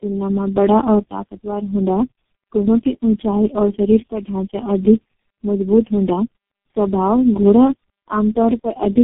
तुलना में बडा और ताकतवर हों दा। घोड़ों की ऊँचाई और शरीर का ढांचा अधिक मजबूत हों दा। स्वभाव: घोड़े आमतौर पर अधिक